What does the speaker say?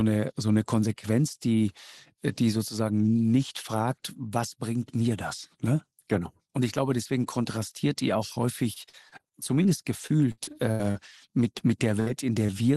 eine so eine Konsequenz, die die sozusagen nicht fragt, was bringt mir das, ne? Genau. Und ich glaube, deswegen kontrastiert die auch häufig, zumindest gefühlt, äh, mit, mit der Welt, in der wir